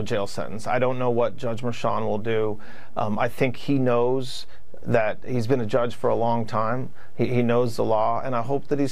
jail sentence. I don't know what Judge Merchan will do. Um, I think he knows that he's been a judge for a long time. He, he knows the law, and I hope that he